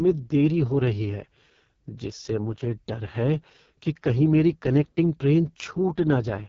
में देरी हो रही है जिससे मुझे डर है कि कहीं मेरी कनेक्टिंग ट्रेन छूट न जाए।